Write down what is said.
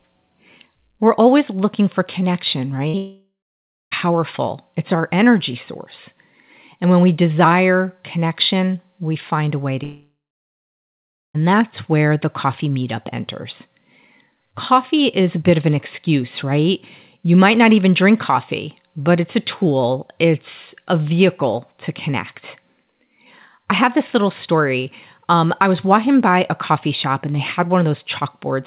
We're always looking for connection, right? powerful, it's our energy source. And when we desire connection, we find a way to And that's where the coffee meetup enters. Coffee is a bit of an excuse, right? You might not even drink coffee, but it's a tool, it's a vehicle to connect. I have this little story. Um, I was walking by a coffee shop and they had one of those chalkboards